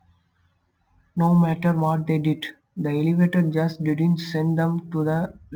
No matter what they did, the elevator just didn't send them to the